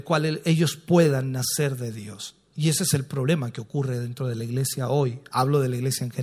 cual ellos puedan nacer de Dios. Y ese es el problema que ocurre dentro de la iglesia hoy. Hablo de la iglesia en